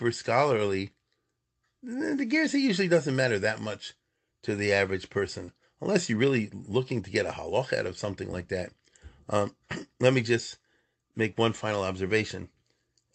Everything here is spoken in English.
scholarly the Gersa usually doesn't matter that much to the average person, unless you're really looking to get a halach out of something like that. Um, let me just make one final observation.